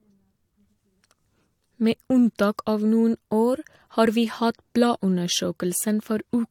Med unntak av noen år har vi hatt bladundersøkelsen for